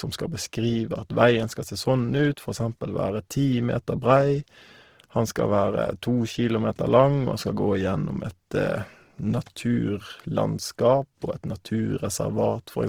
som skal beskrive at veien skal se sånn ut, for eksempel være ti meter brei, han skal være to kilometer lang, og han skal gå gjennom et naturlandskap og et naturreservat, for